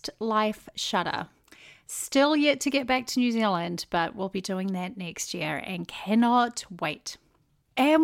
life shutter. Still yet to get back to New Zealand, but we'll be doing that next year and cannot wait. And